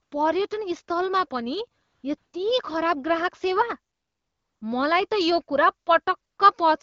पर्यटन स्थलमा पनि यति खराब ग्राहक सेवा? मलाई त यो कुरा पटक्क पचेन।